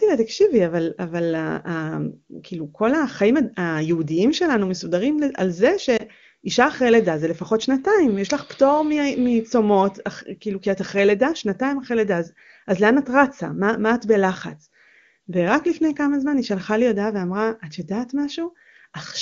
לה, תקשיבי, אבל, אבל ה, ה, כאילו כל החיים היהודיים שלנו מסודרים על זה ש... אישה אחרי לידה זה לפחות שנתיים, יש לך פטור מצומות, כאילו כי את אחרי לידה, שנתיים אחרי לידה, אז, אז לאן את רצה? מה, מה את בלחץ? ורק לפני כמה זמן היא שלחה לי הודעה ואמרה, את יודעת משהו?